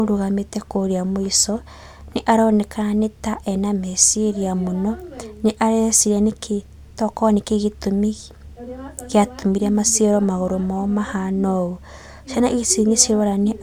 ũrũgamĩte kũrĩa mũico, nĩaroneka nĩ ta ena na meciria mũno, nĩareciria nĩkĩi toko nĩkĩ gĩtũmi kĩa atũmire maciarwo magũrũ mao mahana ũũ. Ciana ici nĩcironania